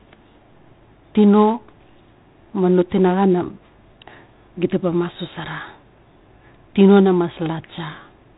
tino ma no tinaxa na gita ba mas xosara tino na mas la cha.